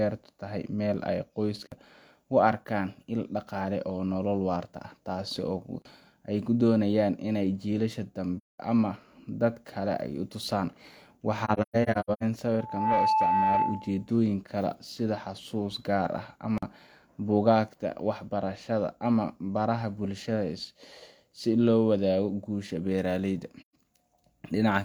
bertu tahay mel ey qoyska uaka il daqale oo nolol warta ahh tas oy kudonayan in jilisha danbe ama dadkle ey utusan, waxa lagayaba in sawirkan loisticmalo ulajedoyin gar ahh, sidha xasusta gar ah ama bugagta wax barashadha ama baraha bulshadha sii lowadhago gusha beraleyda, dinaca